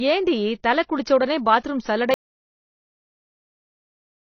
ஏண்டி, தலகுளிச்சொடனையே பாத்ரூம் சல்லடையில